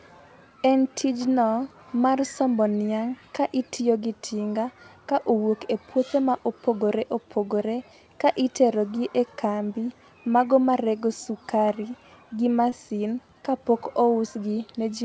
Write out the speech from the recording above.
En tijno, mar sombo niang' ka itiyogi tinga ka owuok e puothe mopogoreopogore , ka iterogi e kambi, mago marego sukari gi masin, ka pok ousgi ne ji